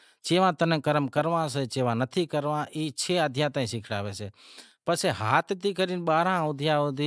کیوا تمیں کرم کرنڑا سے کیوا نتھی کرنڑا اے شے ادھیا کرم شیکھائیسے، پسے ہات سیں لے کرے بارہاں ادہیا